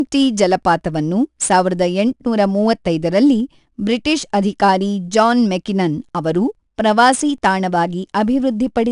ಕೆಂಪ್ಟಿ ಜಲಪಾತವನ್ನು ಸಾವಿರದ ಎಂಟುನೂರ ಮೂವತ್ತೈದರಲ್ಲಿ ಬ್ರಿಟಿಷ್ ಅಧಿಕಾರಿ ಜಾನ್ ಮೆಕಿನನ್ ಅವರು ಪ್ರವಾಸಿ ತಾಣವಾಗಿ ಅಭಿವೃದ್ಧಿಪಡಿಸಿದರು.